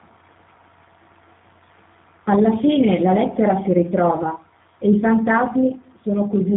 Alla fine la lettera si ritrova e i fantasmi sono così